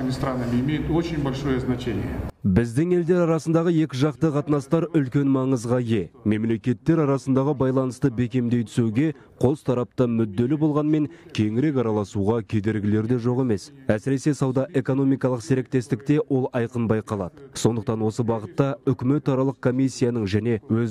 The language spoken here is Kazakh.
странами имеют очень большое значение. Біздің елдер арасындағы екі жақты қатынастар үлкен маңызға е. Мемлекеттер арасындағы байланысты бекемдей түсуге қос тарапта мүдделі болғанмен кеңірек араласуға кедергілер де жоқ емес. Әсіресе сауда экономикалық серіктестікте ол айқын байқалады. Сондықтан осы бағытта үкімет аралық комиссияның және өзге